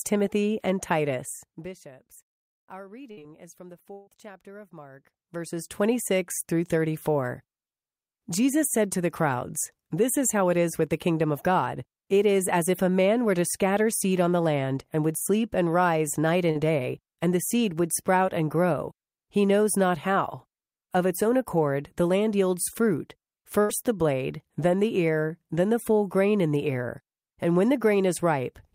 Timothy and Titus, bishops. Our reading is from the fourth chapter of Mark, verses 26 through 34. Jesus said to the crowds, This is how it is with the kingdom of God. It is as if a man were to scatter seed on the land, and would sleep and rise night and day, and the seed would sprout and grow. He knows not how. Of its own accord, the land yields fruit, first the blade, then the ear, then the full grain in the ear. And when the grain is ripe,